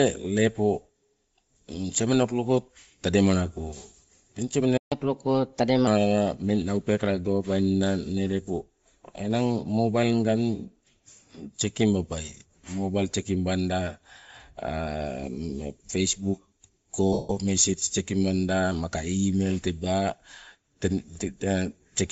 tee lepo seven o klok go tademalako. Teng seven o klok go tademalala ummeng nau peekala gawabainna inne lepo mobail ngang seking babai, mobail seking banda facebook ko message seking banda maka email teba, teng tee seking